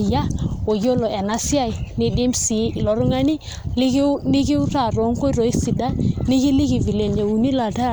arriyia, oyiolo ena siai nidim sii ilo tung'ani likiutaa toonkoitoi sidan nikiliki vile neuni ilanterera